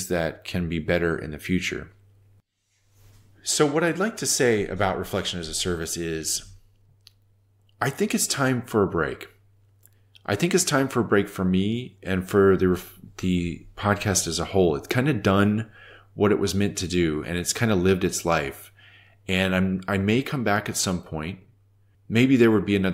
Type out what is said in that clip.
that can be better in the future. So what I'd like to say about reflection as a service is I think it's time for a break. I think it's time for a break for me and for the the podcast as a whole. It's kind of done what it was meant to do, and it's kind of lived its life. And I'm I may come back at some point. Maybe there would be another